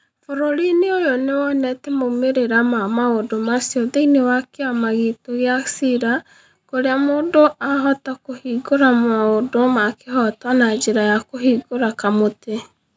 Bũrũri-inĩ ũyũ nĩ wonete moimĩrĩro ma maũndũ macio thĩinĩ wa kĩama gitũ gĩa cira, kũrĩa mũndũ ahota kũhingĩrio maũndũ ma kĩhooto na njĩra ya kũhingũra kamũtĩ.